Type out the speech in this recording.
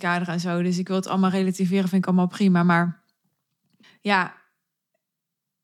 en zo. Dus ik wil het allemaal relativeren, vind ik allemaal prima. Maar ja,